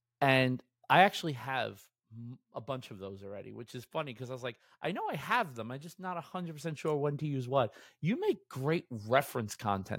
And I actually have a bunch of those already, which is funny because I was like, I know I have them. I'm just not 100% sure when to use what. You make great reference content